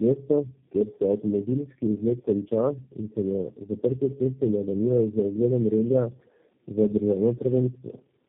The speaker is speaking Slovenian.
Mesto, kjer se avtomobilski izlet konča in se na zaprti cesti nadaljuje z ogledom relija za državno prvenstvo.